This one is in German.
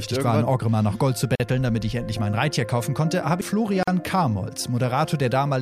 war, in Orgrimmar nach Gold zu betteln, damit ich endlich mein Reittier kaufen konnte, habe Florian Kamolz, Moderator der damaligen